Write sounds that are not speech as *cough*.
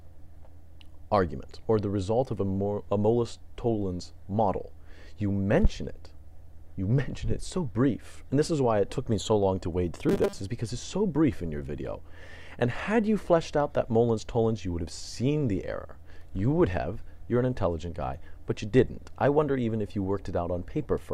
argument or the result of a, a modus tollens model. You mention it. You *laughs* mention it so brief. And this is why it took me so long to wade through this, is because it's so brief in your video. And had you fleshed out that modus tollens, you would have seen the error. You would have. You're an intelligent guy, but you didn't. I wonder even if you worked it out on paper